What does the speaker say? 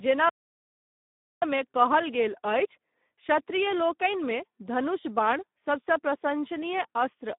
जेना साहित्यमे कहल गेल अछि, क्षत्रियलोकनिमे धनुष बाण सबसँ प्रशंसनीय अस्त्र